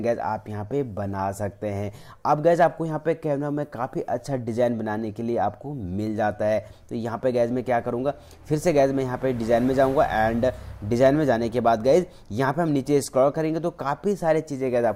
guys आप यहाँ पे बना सकते हैं अब गैज आपको यहाँ पे कैमरा में काफ़ी अच्छा डिज़ाइन बनाने के लिए आपको मिल जाता है तो यहाँ पर गैज मैं क्या करूँगा फिर से गैज मैं यहाँ पर डिज़ाइन में जाऊँगा एंड डिज़ाइन में जाने के बाद गैज यहाँ पर हम नीचे स्क्रॉल करेंगे तो काफ़ी सारी चीज़ें गैज